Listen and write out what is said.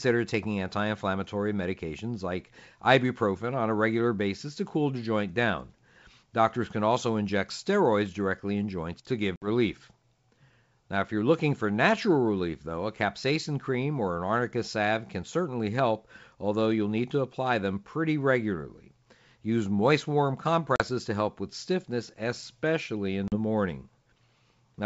consider taking anti inflammatory medications like ibuprofen on a regular basis to cool the joint down. Doctors can also inject steroids directly in joints to give relief. Now, if you're looking for natural relief, though, a capsaicin cream or an arnica salve can certainly help, although you'll need to apply them pretty regularly. Use moist warm compresses to help with stiffness, especially in the morning. Now,